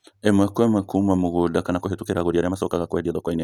Īmwe Kwa ĩmwe Kuma mũgũnda kana kũhetukira agũri arĩa macokaga kuendia thokoinĩ